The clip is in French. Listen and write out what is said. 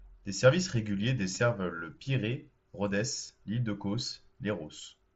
Des services réguliers desservent le Pirée, Rhodes, l'île de Kos, Léros...